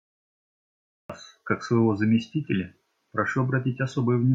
Вас, как своего заместителя, прошу обратить особое